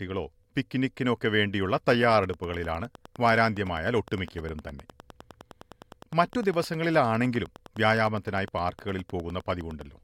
പാർട്ടികളോ പിക്നിക്കിനൊക്കെ വേണ്ടിയുള്ള തയ്യാറെടുപ്പുകളിലാണ് വാരാന്ത്യമായാൽ ഒട്ടുമിക്കവരും തന്നെ മറ്റു ദിവസങ്ങളിലാണെങ്കിലും വ്യായാമത്തിനായി പാർക്കുകളിൽ പോകുന്ന പതിവുണ്ടല്ലോ